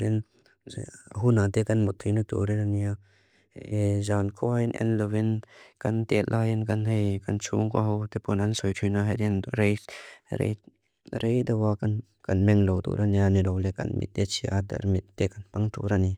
huna te kan mutrinaturin anja. Jan kuaen en lovin, kan te laen kan he, kan tʃoon kua ho, te ponan soi tʃuna he, den reit reit reit awakan kan meng loonaturin anja. Ni loole kan miti tʃiadar miti kan ang tʃurani.